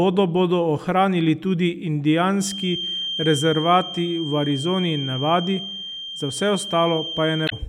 Vodo bodo ohranili tudi indijanski rezervati v Arizoni in Nevadi, za vse ostale pa je ne